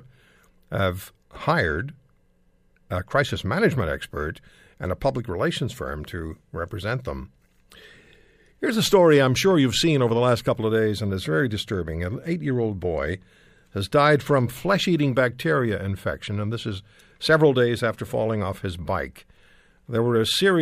have hired a crisis management expert and a public relations firm to represent them? Here's a story I'm sure you've seen over the last couple of days, and it's very disturbing. An eight year old boy has died from flesh eating bacteria infection, and this is several days after falling off his bike. There were a